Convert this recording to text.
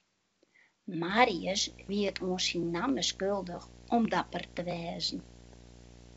Marius wie it oan syn namme skuldich om dapper te wêze.